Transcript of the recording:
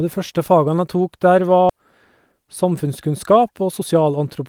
de første fagene jeg tok der var samfunnskunnskap og sosialantropologi.